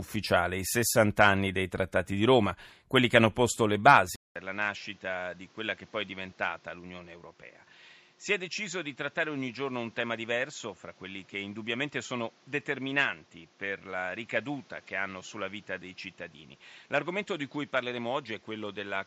ufficiale i 60 anni dei Trattati di Roma quelli che hanno posto le basi per la nascita di quella che poi è diventata l'Unione Europea. Si è deciso di trattare ogni giorno un tema diverso, fra quelli che indubbiamente sono determinanti per la ricaduta che hanno sulla vita dei cittadini. L'argomento di cui parleremo oggi è quello della